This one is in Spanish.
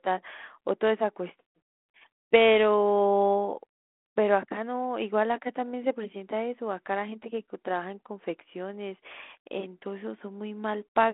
O toda esa cuestión. Pero, pero acá no, igual acá también se presenta eso, acá la gente que co- trabaja en confecciones, en todo eso son muy mal